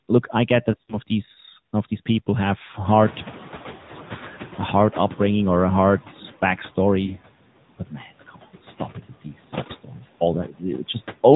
look, I get that some of these of these people have hard a hard upbringing or a hard backstory, but man, come on, stop it with these sob stories. All that just